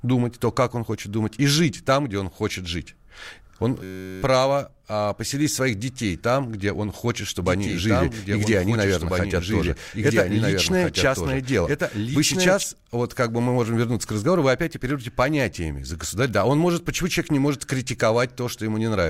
думать, то, как он хочет думать, и жить там, где он хочет жить. Он право а, поселить своих детей там, где он хочет, чтобы они жили, и где они, наверное, хотят тоже. Это личное, частное дело. Вы сейчас, вот как бы мы можем вернуться к разговору, вы опять оперируете понятиями за государство. Да, он может, почему человек не может критиковать то, что ему не нравится?